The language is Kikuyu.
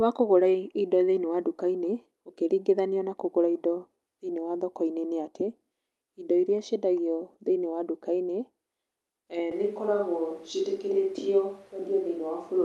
wa kũgũra indo thĩinĩ wa nduka-inĩ, ũkĩringithiania na kũgũra indo thĩiniĩ wa thoko-inĩ nĩ atĩ, indo iria ciendagio thĩinĩ wa nduka-inĩ nĩ ikoragwo ciĩtĩkĩrĩtio kwendio thĩiniĩ wa bũrũri